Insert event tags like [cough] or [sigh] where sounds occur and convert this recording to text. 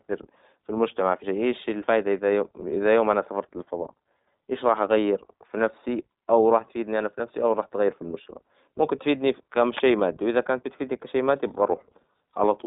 أأثر في المجتمع إيش الفايدة إذا [hesitation] إذا يوم أنا سافرت للفظاء? إيش راح أغير في نفسي؟ أو راح تفيدني أنا في نفسي أو راح تغير في المجتمع? ممكن تفيدني في كم شي مادي? واذا كانت بتفيدني كشي مادي بروحه على طول